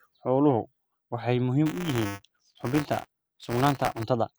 Xooluhu waxay muhiim u yihiin hubinta sugnaanta cuntada.